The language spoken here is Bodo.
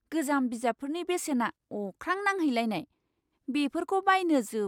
गोजाम बिजाबफोरनि बेसेना अख्रां नांहैलायनाय! बेफोरखौ बायनो